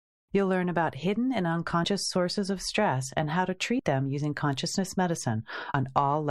You'll learn about hidden and unconscious sources of stress and how to treat them using consciousness medicine on all